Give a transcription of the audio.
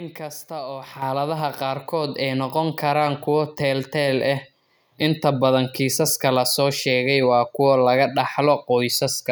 In kasta oo xaaladaha qaarkood ay noqon karaan kuwo teel-teel ah, inta badan kiisaska la soo sheegay waa kuwo laga dhaxlo qoysaska